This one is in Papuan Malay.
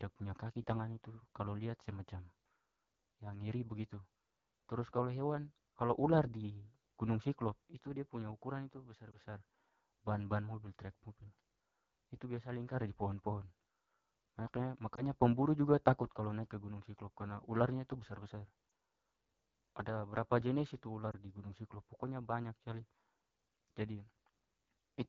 tidak punya kaki tangan itu. Kalau lihat sa macam ya ngeri begitu. Terus kalau hewan- kalau ular di gunung cyclop itu dia punya ukuran itu besar-besar ban-ban mobil truk. Itu biasa lingkar di pohon-pohon. Makanya- makanya pemburu juga takut kalau naik ke gunung cyclop karena ularnya tu besar-besar. Ada berapa jenis itu ular di gunung cyclop. Pokoknya banyak sekali. Itu